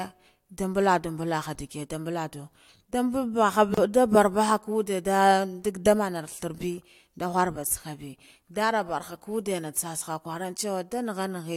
nda mbuda mbala nda bunbadu nda barbaha kade nda dak damana tharbe nda khurbe tsahaɓe ndara bnosha kudena tsatsoha kuran ciwa da nagha naghen